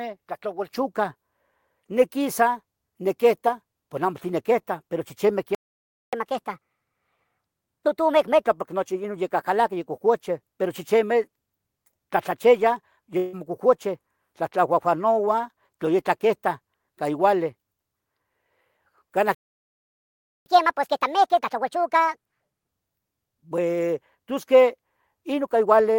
tlahtlaulchucah, niquisa, nequita poh amo tlen nequita, pero chichimeh quemah. quetah Totumeh acmo etla porque nuchi inun ya cahcalaqueh ya. concucheh pero chichimeh tlahtlachiyah, yehoun amo cohcuchih, tlahtlauahuanouah tlo itla quitah ca youale, canah quiemah pues. quita mihqui tlahtlaulchucah, pues tus que inu ca youale